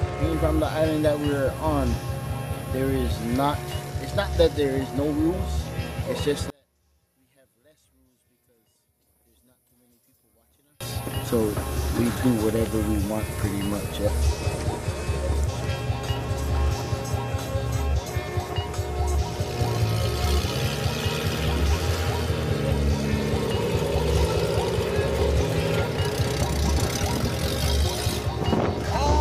Being from the island that we're on, there is not, it's not that there is no rules, it's just that we have less rules because there's not too many people watching us, so we do whatever we want pretty much. Yeah.